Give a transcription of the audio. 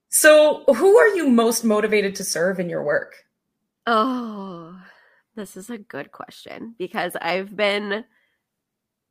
So, who are you most motivated to serve in your work? Oh, this is a good question because I've been